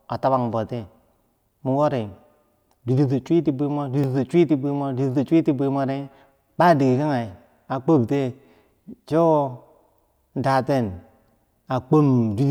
a tabang bo tiyeh mun wori jutito switi bwimor jutito switi bwimor jutito switi bwimor ri badike kage a kwabtiyeh cho daten a kwam